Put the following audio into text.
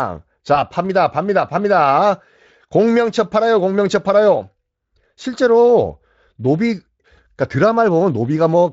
자, 팝니다, 팝니다, 팝니다. 공명첩 팔아요, 공명첩 팔아요. 실제로 노비, 그러니까 드라마를 보면 노비가 뭐